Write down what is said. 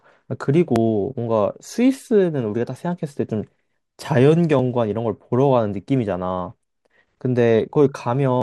그리고 뭔가 스위스는 우리가 딱 생각했을 때 좀 자연경관 이런 걸 보러 가는 느낌이잖아. 근데 거기 가면